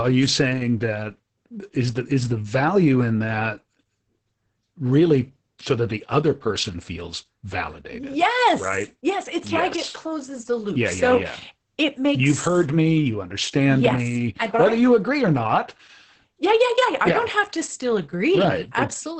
are you saying that is the is the value in that really so that the other person feels validated? Yes. Right. Yes. It's yes. like it closes the loop. Yeah. Yeah. So yeah. It makes you've heard me. You understand yes, me. Whether I, you agree or not, yeah, yeah, yeah. I yeah. don't have to still agree. Right. Absolutely.